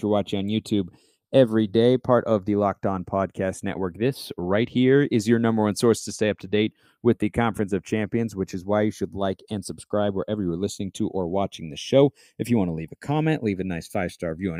you're watching on YouTube every day, part of the Locked On Podcast Network. This right here is your number one source to stay up to date with the Conference of Champions, which is why you should like and subscribe wherever you're listening to or watching the show. If you want to leave a comment, leave a nice five star review on